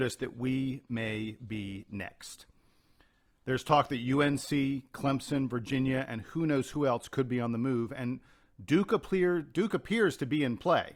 notice that we may be next. There's talk that UNC, Clemson, Virginia, and who knows who else could be on the move, and Duke, appear, Duke appears to be in play,